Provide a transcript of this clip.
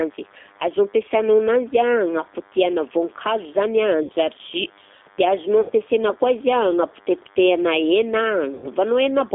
ananjy, azo ampiasana ananjy an agnapotehana voankazo zany an hanjary jus, dia azonao ampiasaina koa izy a agnapotepotehana hena agnanovanao hena